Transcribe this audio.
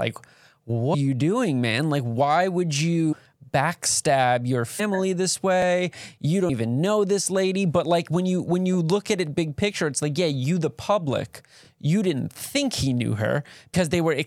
like, "What you doing, man? Like, why would you?" backstab your family this way. You don't even know this lady, but like when you when you look at it big picture, it's like yeah, you the public, you didn't think he knew her because they were